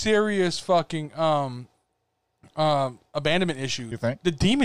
serious fucking um, um, abandonment issues you think the demon